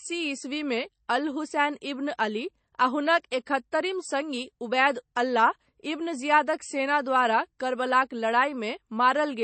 अस्सी ईस्वीमे, Al Hussein ibn Ali, आ हुनक एकहत्तरिम सङ्गी, उबैद अल्लाह, इब्न जियादक सेना द्वारा, कर्बलाक लड़ाइमे मारल